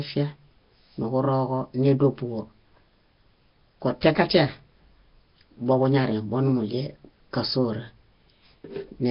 nuġuroġo nédobuġo. Kotiakatia, boġuñareŋ: monimuɭie kásoora.